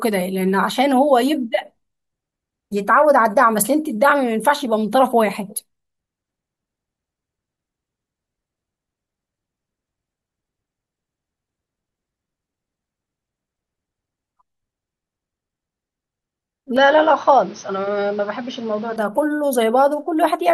كده لان عشان هو يبدا يتعود على الدعم بس انت الدعم ما ينفعش يبقى من طرف واحد لا لا لا خالص انا ما بحبش الموضوع ده كله زي بعضه وكل واحد